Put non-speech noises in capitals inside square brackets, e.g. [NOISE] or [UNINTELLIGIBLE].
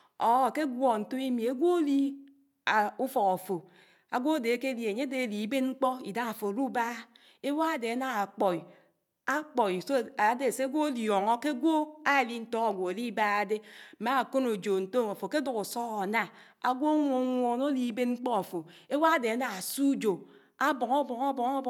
Or ákégwó ntomímí ágwo áli [UNINTELLIGIBLE] ufók áfo, ágwo ádé ákéli ányédé álibén mkpó idáhá áforubáhá, éwá ádé áná kpóí, ákpóí so ádé ségwo álióñó k'ágwo áli nntó ágwo libáhá dé. Má ákònòjò ntòm áfò kéduk ásuk áná, ágwo ánwówón álibén mkpó áfo, éwá ádé áná siòujò ábóñ ábóñ ábóñ ábóñ